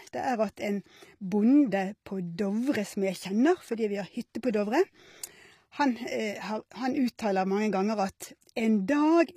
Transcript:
det er at en bonde på Dovre som jeg kjenner fordi vi har hytte på Dovre, han har han uttaler mange ganger at En dag